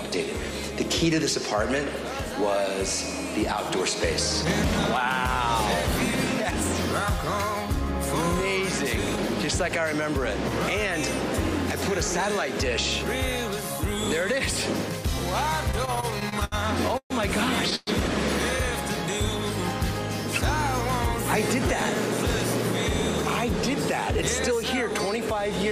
updated. The key to this apartment was the outdoor space. Wow. Yes. Amazing. Just like I remember it. And I put a satellite dish there it is. Oh my gosh. I did that. I did that. It's still here 25